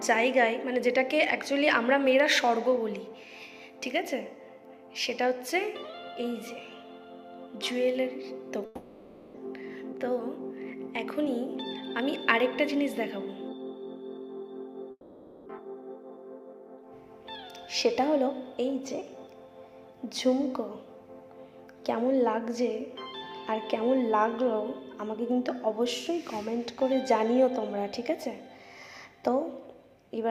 জায়গায় মানে যেটাকে অ্যাকচুয়ালি আমরা মেয়েরা স্বর্গ বলি ঠিক আছে সেটা হচ্ছে এই যে জুয়েলের দোকান তো এখনই আমি আরেকটা জিনিস দেখাবো সেটা হলো এই যে ঝুমকো কেমন লাগছে আর কেমন লাগলো আমাকে কিন্তু অবশ্যই কমেন্ট করে জানিও তোমরা ঠিক আছে তো এবার